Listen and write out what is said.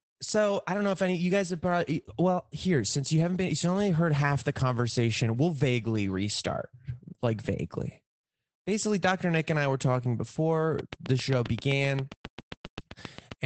so I don't know if any you guys have probably well here since you haven't been you only heard half the conversation. We'll vaguely restart, like vaguely. Basically, Dr. Nick and I were talking before the show began,